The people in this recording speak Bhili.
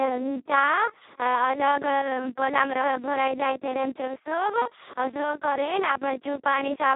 चा। लागर पलाम भराई जाई, तेरेहें चुक शूब, असो करें। आपनों चुप पानी साफ